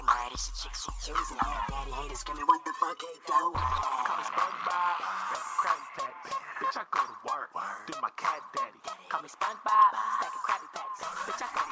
She, Call me SpongeBob, Krabby Patty. Bitch, I go to work, do my cat daddy. Call me SpongeBob, Krabby Patties. Bitch, I go to